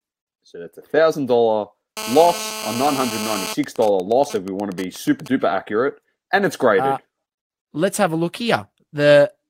So that's a $1,000 loss, a $996 loss if we want to be super duper accurate, and it's graded. Uh, let's have a look here. The